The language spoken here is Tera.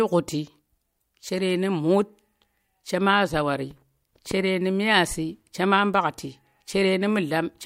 ghuti chere nu̱ mut, chema zawari, chere nu̱ myaasi chema mɓuhtu chere nu̱ mu̱dlam